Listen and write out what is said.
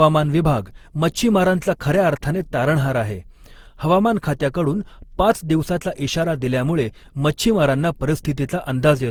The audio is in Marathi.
हवामान विभाग मच्छीमारांचा खऱ्या अर्थाने तारणहार आहे, हवामानखात्याकडून पाच दिवसाचा इशारा दिल्यामुळे मच्छीमारांना परिस्थितीचा अंदाज